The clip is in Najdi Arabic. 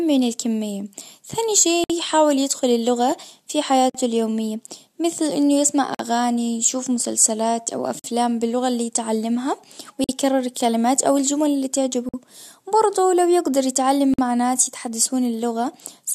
من الكمية ثاني شيء يحاول يدخل اللغة في حياته اليومية مثل انه يسمع اغاني يشوف مسلسلات او افلام باللغة اللي تعلمها ويكرر الكلمات او الجمل اللي تعجبه برضه لو يقدر يتعلم مع ناس يتحدثون اللغة